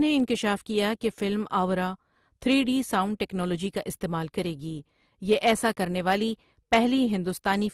نے انکشاف کیا کہ film Auro three D sound technology کا استعمال کرے گی، یہ ایسا کرنے والی پہلی ہندوستانی